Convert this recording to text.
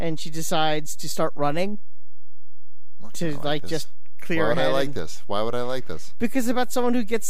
and she decides to start running to like, like just clear. Why would I like and... this? Why would I like this? Because about someone who gets